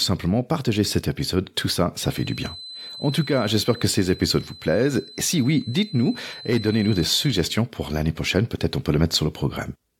simplement partager cet épisode. Tout ça, ça fait du bien. En tout cas, j'espère que ces épisodes vous plaisent. Si oui, dites-nous et donnez-nous des suggestions pour l'année prochaine. Peut-être on peut le mettre sur le programme.